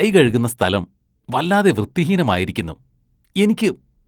കൈകഴുകുന്ന സ്ഥലം വല്ലാതെ വൃത്തിഹീനമായിരിക്കുന്നു, എനിക്ക്